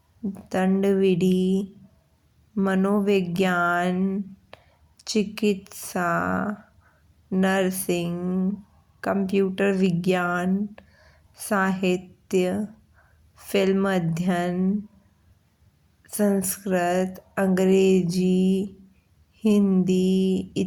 मनोविज्ञान चिकित्सा, nursing, computer. विज्ञान, साहित्य, फिल्म अध्ययन, संस्कृत, अंग्रेजी, हिंदी,